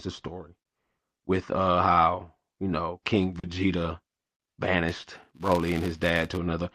the story with uh how, you know, King Vegeta banished Broly and his dad to another.